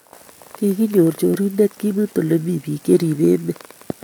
Kiginyor chorindet kemut ole mi biik cheribe emet